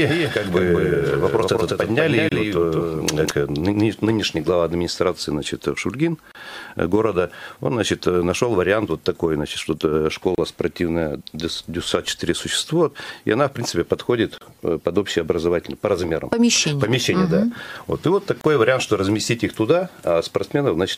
и как бы э, вопрос этот подняли. И вот э, как, нынешний глава администрации, значит, Шульгин э, города, он, значит, нашел вариант вот такой, значит, что школа спортивная Дюса 4 существует, и она, в принципе, подходит под общеобразовательный, по размерам. Помещение. Помещение, угу. да. Вот, и вот такой вариант, что разместить их туда, а спортсменов, значит,